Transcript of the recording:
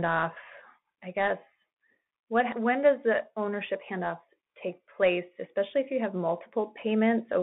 handoff? I guess what when does the ownership handoff take place, especially if you have multiple payments over